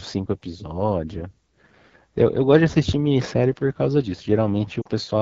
cinco episódios. Eu, eu gosto de assistir minissérie por causa disso. Geralmente o pessoal